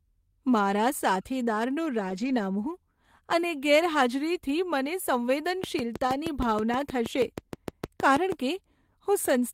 મારા સાથીદારનું રાજીનામું અને ગેરહાજરીથી મને સંવેદનશીલતાની ભાવના થશે કારણ કે હું